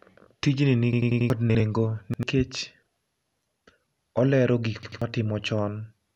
Tijni nikod nengo nikech olero gikmanotimo chon